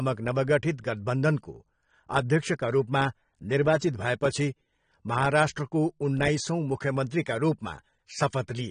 नामक नवगठित गठबन्धनको अध्यक्षका रूपमा निर्वाचित भएपछि महाराष्ट्रको उन्नाइसौँ मुख्यमन्त्रीका रूपमा शपथ लिए।